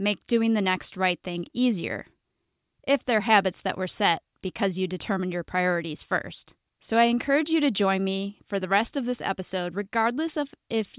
make doing the next right thing easier if they're habits that were set because you determined your priorities first. So I encourage you to join me for the rest of this episode, regardless of if